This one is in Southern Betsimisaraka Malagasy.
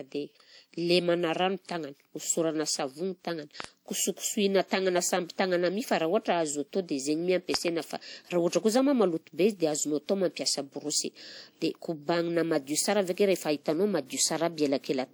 dia lemana rano tagnana, hosorana savony tagnana, kosokosohina tagnana samby tagnana mi fa raha ohatra azo atao dia zegny mi ampiasaina fa raha ohatra koza moa maloto be izy dia azonao atao mampiasa borosy, dia kobagnina madio sara avy akeo rehefa hitanao madio sara aby